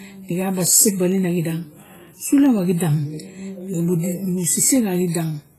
di xa ba sek baling a xidang dibu sexelep xidang